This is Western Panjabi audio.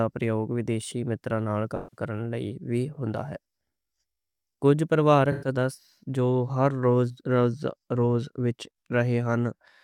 دا پرایوگ ودیشی متران نال کرن لئی وی ہوندا ہے۔ کجھ پروار دے اگلے سدس جو ہر روز روز وِچ رہندے نیں